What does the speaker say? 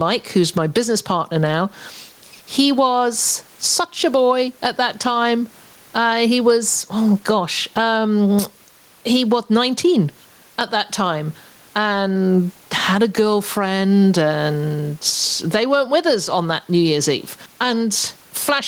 Mike, who's my business partner now, he was such a boy at that time. Uh, he was, oh gosh, um, he was 19 at that time and had a girlfriend, and they weren't with us on that New Year's Eve. And flash